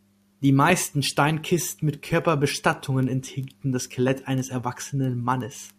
Die meisten Steinkisten mit Körperbestattungen enthielten das Skelett eines erwachsenen Mannes.